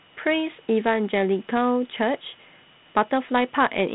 Praise Evangelical Church Butterfly Park and